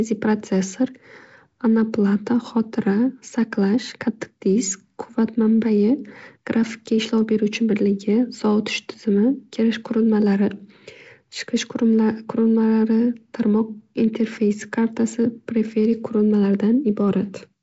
protsessor, anaplata, xotira saqlash, qattiq disk, quvvat manbayi, grafikga ishlov beruvchi birligi, sovitish tizimi, kirish qurilmalari, chiqish qurilmalari, interfeyz qartasi prefeyr qurilmalardan iborat.